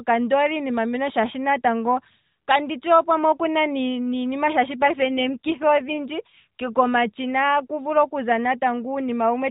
ndoole iinima yopamuthigululwakalo, shaashi pamwe okuna niinima shaashi payife nem'kithi odhindji, komatshina aku vulu okuza nuunima,